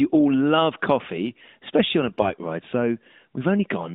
you all love coffee, especially on a bike ride. So we've only gone